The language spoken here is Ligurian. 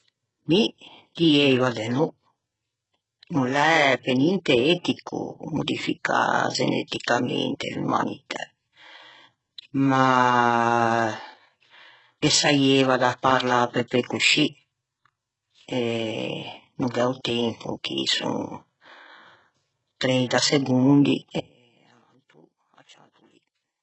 mi dieiva de no, no l'é pe ninte etico modificâ zeneticamente l'umanitæ ma ghe saieiva da prlâ pe pe coscì e no gh'é o tempo chì son trenta segondi